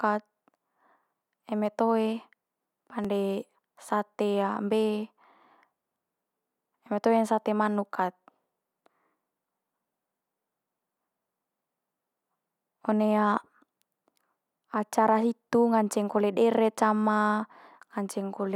kat, eme toe pande sate mbe, eme toe sate manuk kat. One acara hitu nganceng kole dere cama, nganceng kole